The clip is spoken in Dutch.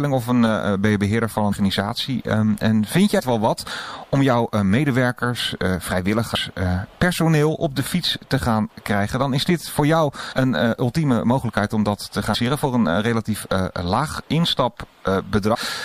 of een, eh, eh, ben je beheerder van een organisatie? Ehm, en vind jij wel wat om jouw medewerkers, vrijwilligers, personeel op de fiets te gaan krijgen? Dan is dit voor jou een ultieme mogelijkheid om dat te gaan realiseren voor een relatief laag instapbedrag.